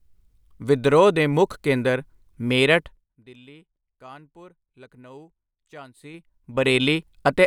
ਵਿਦਰੋਹ ਦੇ ਮੁੱਖ ਕੇਂਦਰ ਮੇਰਠ ਦਿੱਲੀ ਕਾਨਪੁਰ ਲਖਨਊ ਝਾਂਸੀ ਬਰੇਲੀ ਅਤੇ